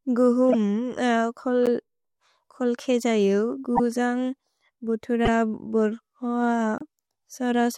गुहुम् कोल्खेज जु गुअन् बुउर्र बुर्खोअ। सरसन